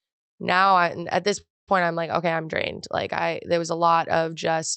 now I, at this point I'm like okay I'm drained like I there was a lot of just